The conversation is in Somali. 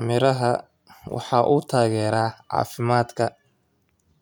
miraha waxa uu taageeraa caafimaadka.